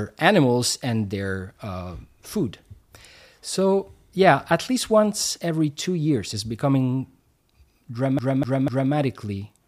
animals and their uh, food. So, yeah, at least once every two years is becoming dramatically